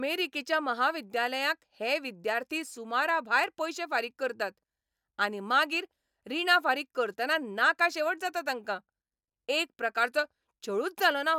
अमेरिकेच्या महाविद्यालयांक हे विद्यार्थी सुमराभायर पयशे फारीक करतात. आनी मागीर रिणां फारीक करतना नाका शेवट जाता तांकां. एक प्रकारचो छळूच जालोना